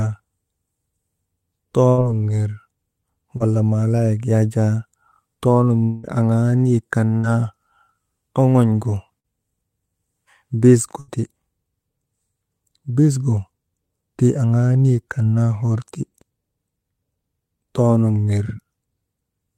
wala maalayek yak jaa too nun aŋaa niyek kan naa oŋon̰gu bisgu ti. Bisgu tii aŋaa niyek kan naa hor ti, too nun ner